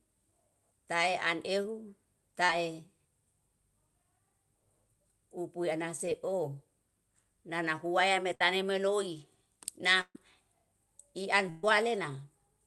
tae an ehu tae upue anase'o nana huwaya metame meloi na i'an hua lena